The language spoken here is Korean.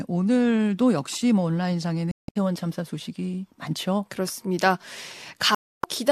오늘도 역시 뭐 온라인상에는 이태원 참사 소식이 많죠. 그렇습니다. 가족